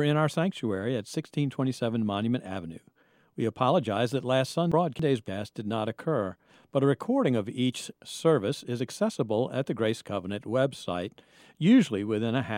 in our sanctuary at 1627 Monument Avenue. We apologize that last Sunday's broadcast did not occur, but a recording of each service is accessible at the Grace Covenant website, usually within a